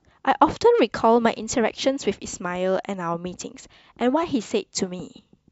I often recall my interactions with Ismail and our meetings and what he said to me